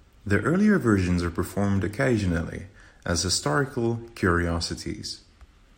The earlier versions are performed occasionally as historical curiosities.